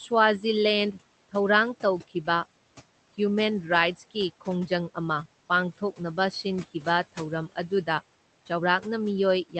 Swaziland ꯊꯧꯔꯥꯡ ꯇꯧꯈꯤꯕ human ꯔꯥꯏꯠꯁꯀꯤ ꯈꯣꯡꯖꯪ ꯑꯃ ꯄꯥꯡꯊꯣꯛꯅꯕ ꯁꯤꯟꯈꯤꯕ ꯊꯧꯔꯝ ꯑꯗꯨꯗ ꯆꯥꯎꯔꯥꯛꯅ ꯃꯤꯑꯣꯏ